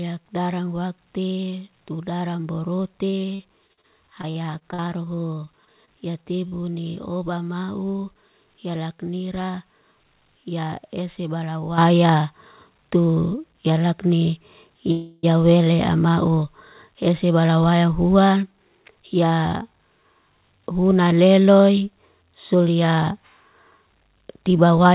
heleyak darangwak te, tu dara mborote hayakaroho. Ya tebu ne obamau, ya laknira ya ese balawaya. Tu ya lakni, ya weli'amau. Ese balawaya huan, hya huna leloy suliyaa. Tibawaya